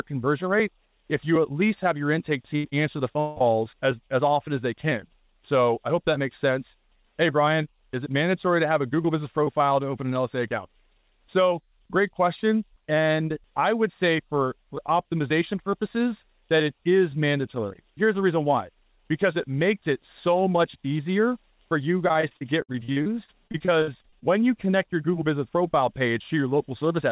conversion rate if you at least have your intake team answer the phone calls as, as often as they can. So I hope that makes sense. Hey, Brian, is it mandatory to have a Google Business Profile to open an LSA account? So great question. And I would say for, for optimization purposes that it is mandatory. Here's the reason why. Because it makes it so much easier for you guys to get reviews because when you connect your Google Business Profile page to your local service